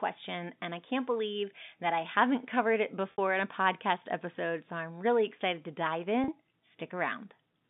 question, and I can't believe that I haven't covered it before in a podcast episode, so I'm really excited to dive in. Stick around.